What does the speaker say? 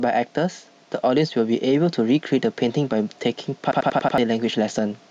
by actors the audience will be able to recreate the painting by taking part language lesson